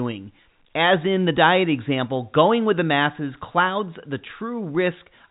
doing. As in the diet example, going with the masses clouds the true risk